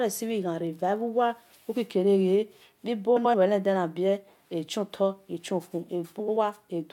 ki sibhe ran va gha du wa uki kere ghe iboe nu we len de nabio ekio tor eto khu ebu wa-edo